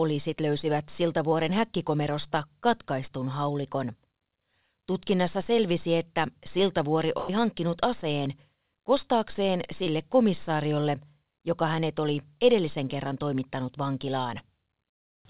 poliisit löysivät Siltavuoren häkkikomerosta katkaistun haulikon. Tutkinnassa selvisi, että Siltavuori oli hankkinut aseen kostaakseen sille komissaariolle, joka hänet oli edellisen kerran toimittanut vankilaan.